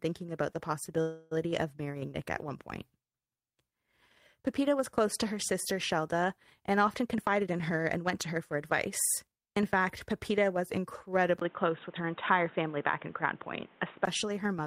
thinking about the possibility of marrying Nick at one point. Pepita was close to her sister Shelda and often confided in her and went to her for advice. In fact, Pepita was incredibly close with her entire family back in Crown Point, especially her